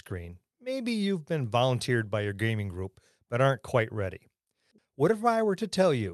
screen. Maybe you've been volunteered by your gaming group but aren't quite ready. What if I were to tell you